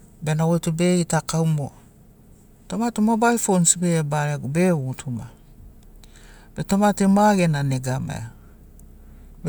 bena goi tu be gitakaumu moga toma tu mobail fons be barego be gutuma be toma tu moga gena nega maea be